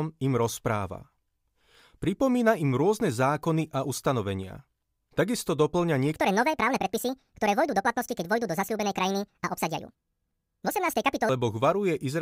im rozpráva. Pripomína im rôzne zákony a ustanovenia. Takisto doplňa niektoré nové právne predpisy, ktoré vojdu do platnosti, keď vojdu do zasľúbenej krajiny a obsadia ju. V 18. kapitole Boh varuje